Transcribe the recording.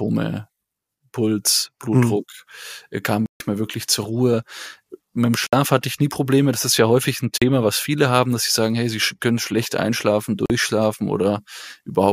Symptome, Puls, Blutdruck, mhm. kam nicht mehr wirklich zur Ruhe. Mit dem Schlaf hatte ich nie Probleme. Das ist ja häufig ein Thema, was viele haben, dass sie sagen, hey, sie können schlecht einschlafen, durchschlafen oder überhaupt